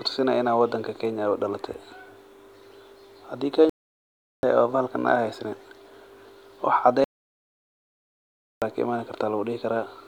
kutusini ina wadanka kenya udalate hadi kenya ee bahalkana aa hasanin wax cadeynaya aya kaimate aya lagu dahaya karaa